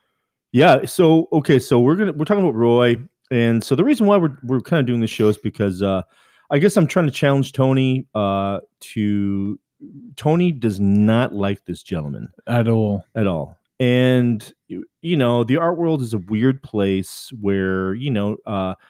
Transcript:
Yeah. So okay, so we're gonna we're talking about Roy, and so the reason why we're we're kind of doing this show is because uh, I guess I'm trying to challenge Tony uh, to Tony does not like this gentleman at all. At all. And you know, the art world is a weird place where, you know, uh, I